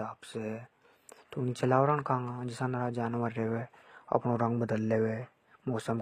ऊणी चलावरण केवे। मौसम के हिसाब से अपणो रंग बदल ले। जसा मौसम